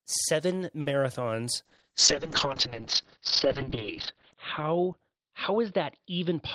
Seven marathons, seven continents, seven days. How, how is that even